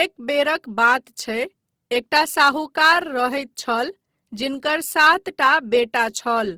एक बेरक बात छै, एकटा साहूकार रहैत छल जिनकर सातटा बेटा छल।